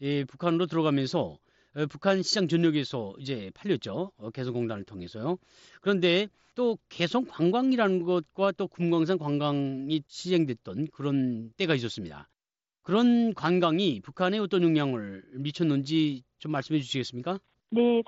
예, 북한으로 들어가면서 예, 북한 시장 전역에서 이제 팔렸죠. 어, 개성공단을 통해서요. 그런데 또 개성 관광이라는 것과 또 금강산 관광이 시행됐던 그런 때가 있었습니다. 그런 관광이 북한에 어떤 영향을 미쳤는지 좀 말씀해 주시겠습니까? 네,